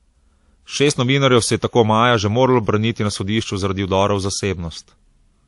Šest novinarjev se je tako maja že moralo braniti na sodišču zaradi vdora v zasebnost.